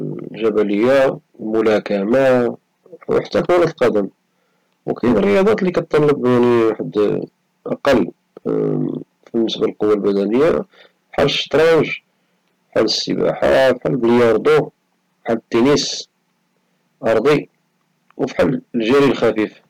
الجبلية والملاكمة وحتى كرة القدم، وكاين واحد الرياضات لي كتطلب اقل بالنسبة للقوة البدنية فحال الشطرنج و فحال السباحة وفحال البلياردو و فحال التنس الأرضي وفحال الجري الخفيف